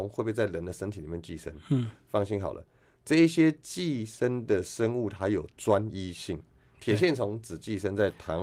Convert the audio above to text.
会不会在人的身体里面寄生？嗯，放心好了，这一些寄生的生物它有专一性，铁线虫只寄生在螳